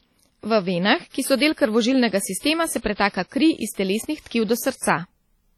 V venah, ki so del krvožilnega sistema, se pretaka kri iz telesnih tkiv do srca.